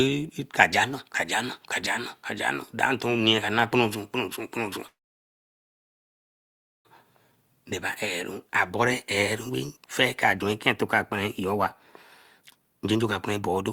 ka jar noo, ka ja noo, ka ja noo ja ton ka nee raba eru, abora eru fe eka juen eken tika kporun iyowa. Njo ka bore boo odo